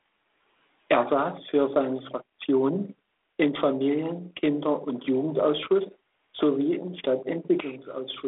Er saß für seine Fraktion im Familien-, Kinder- und Jugendausschuss sowie im Stadtentwicklungsausschuss.